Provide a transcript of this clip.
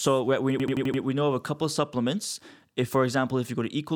So we, we know of a couple of supplements. If, for example, if you go to